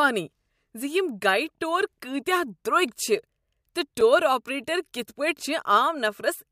بٮ۪ہوانٕے ز یم guided tour کٲتیٖٛاہ دروٚگۍ چھ تہٕ ٹور آپریٹر کتھ پٲٹھۍ چھ عام نفرس